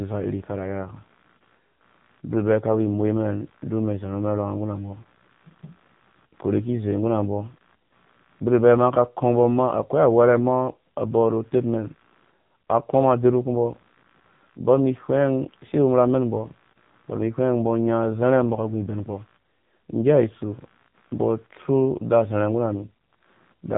irhusa iferhi iyɛrɛ ha abirabe akawu imoi mɛn duk umɛn izarhumɛn urhonga nggu nambɔ ikurhi ikizee nggu nambɔ abirbɛ aka kõmbo umum akoi awerha mum uma abɔ ru utepmɛn akɔ̃mum aderukumbɔ ubɔr mum ihweng ɔisi wemum ra amɛnmunbɔ atsu uda uzarha nggurami uda